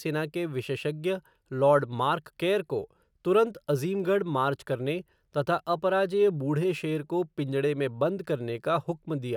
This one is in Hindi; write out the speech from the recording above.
सेना के, विशेषज्ञ लॉर्ड मार्क केर को, तुरन्त अज़िमगढ़ मार्च करने, तथा अपराजेय बूढ़े शेर को, पिंजड़े में बन्द करने का हुक्म दिया